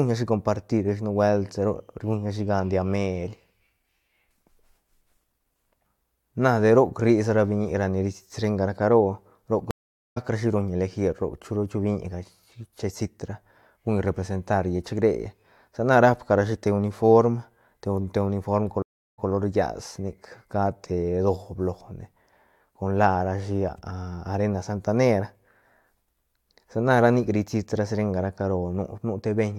rashi compartir ish nubuelt sa roc ruñrashi gan de a meil na de roc rri sa ra biñi ra ri siit renga ra caro roc lagac rashi ruñ elegir roc chu- chu ra biñiga che siit ra guñ representar lleich re sa na rap carashi te uniform te- te uniform color llas nic ca te doob lo ne con larashi arena santanera sa na ra nic ri siit ra renga ra caro nu te beil